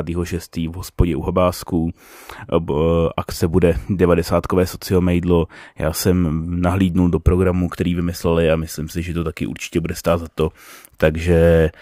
10.6. v hospodě u Habásku. Eh, akce bude 90 sociomejdlo. Já jsem nahlídnul do programu, který vymysleli a myslím si, že to taky určitě bude stát za to. Takže